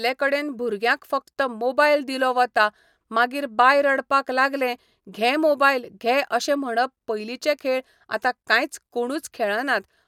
कडेन भुरग्यांक फक्त मोबायल दिलो वता मागीर बाय रडपाक लागलें घे मोबायल घे अशें म्हणप पयलीचे खेळ आता कांयच कोणूच खेळनात